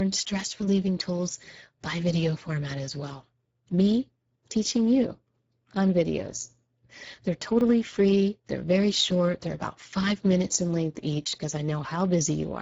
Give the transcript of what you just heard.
learn stress relieving tools by video format as well. Me teaching you on videos. They're totally free. They're very short. They're about five minutes in length each because I know how busy you